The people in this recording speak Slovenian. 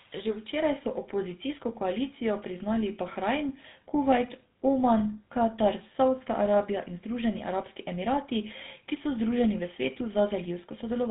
Že včeraj so opozicijsko koalicijo priznali Bahrajn, Kuvajt, Oman, Katar, Savdska Arabija in Združeni arabski emirati, ki so združeni v Svetu za zalivsko